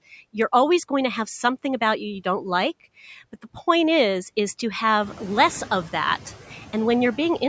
You're always going to have something about you you don't like. But the point is, is to have less of that. And when you're being